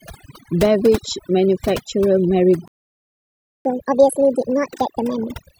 beverage manufacturer Marigold obviously did not get the memo